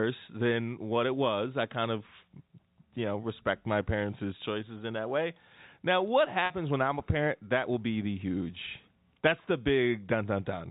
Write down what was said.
worse than what it was. I kind of, you know, respect my parents' choices in that way. Now, what happens when I'm a parent? That will be the huge. That's the big dun dun dun.